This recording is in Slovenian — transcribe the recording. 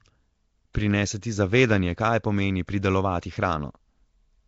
Prinese ti zavedanje, kaj pomeni pridelovati hrano.